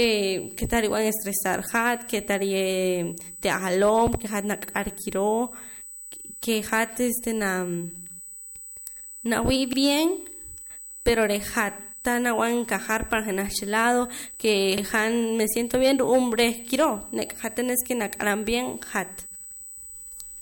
kee ke tah rib'an estresar hat ke ta riye' te' ajaloom ke hat nak'ar kiroo ke hat este naa nawi' bien pero re' hat tan nab'an encajar jenaj cha lado ke han me siento bien ru'uum reh kiroo nek' hat tenés ke nak'aram bien hat